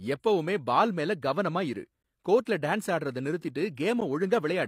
எப்பவுமே பால் மேல கவனமா இரு! கோர்ட்ல டான்ஸ் ஆடுறத நிறுத்திட்டு கேம ஒழுங்கா விளையாடு.